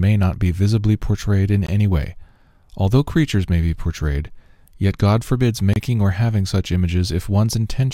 may not be visibly portrayed in any way. Although creatures may be portrayed, yet God forbids making or having such images if one's intention